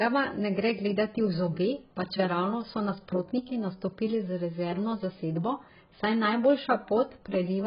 ne gre gledati v zobe, pa čeravno so nasprotniki nastopili z rezervno zasedbo, saj najboljša pot preliva